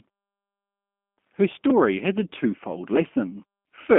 Her story has a twofold lesson.